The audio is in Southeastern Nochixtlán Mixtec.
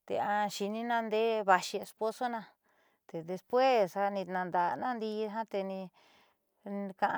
tee ayiinina ndeé vaaxi esposona te después jani tnaanda'ana ndiiyi ja teeni